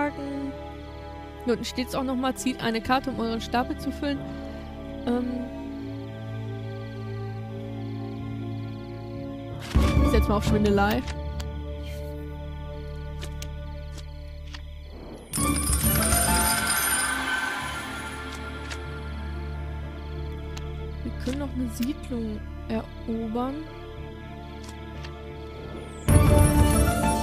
hier unten steht es auch nochmal, zieht eine Karte, um euren Stapel zu füllen. Ähm, ich setze mal auf Schwindelei. können noch eine Siedlung erobern.